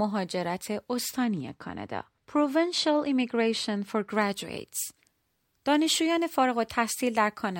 مهاجرت استانی کانادا Provincial Immigration for Graduates دانشجویان فارغ و تحصیل در کانادا